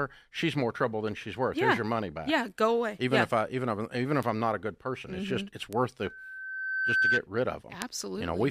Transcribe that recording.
she's more trouble than she's worth. Yeah. Here's your money back. Yeah, go away. Even yeah. if I even if even if I'm not a good person, it's mm-hmm. just it's worth the just to get rid of them. Absolutely. You know, we